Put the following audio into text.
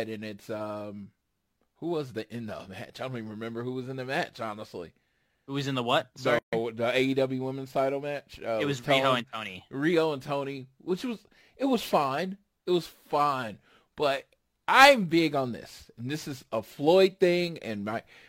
and it's um, who was the in the match? I don't even remember who was in the match, honestly. Who was in the what? Sorry? So the AEW Women's Title match. Uh, it was Toni, Riho and Toni. Riho and Toni, which was it was fine. It was fine, but I'm big on this, and this is a Floyd thing, and my